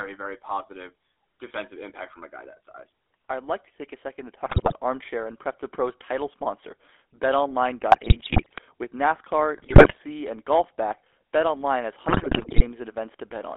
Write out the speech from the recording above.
very positive defensive impact from a guy that size. I'd like to take a second to talk about Armchair and Prep to Pro's title sponsor, betonline.ag. With NASCAR, UFC, and golf back, BetOnline has hundreds of games and events to bet on.